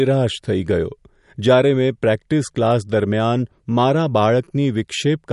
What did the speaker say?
નિરાશ થઈ ગયો જ્યારે મેં પ્રેક્ટિસ ક્લાસ દરમિયાન મારા બાળકની વિક્ષેપકારક